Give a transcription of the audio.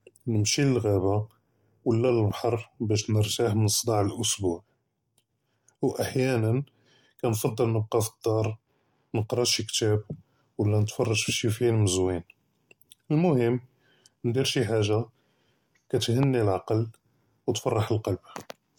נְמְשִי לְאַלְעֻ'אבָה וְלָא לֶאלְבַּחְר בַּש נְרְתַּاح מִן צְדַאע אֶלְאָסְבּוּע, וְאַחְיָאנָא כַּאנְפַדַּל נִبְקֶא פִּלְדַּאר נְקְרָא שִי كِתَاب וְלָא נְתְפַרְג' פִּשִי פִּילְם זְוִין, אֶלְמְهِם נְדִיר שִי חַאגַ'ה כַּאתְהַנִّي אֶלְעַקְל וְתְפַרֶّח אֶלְקַּלְב.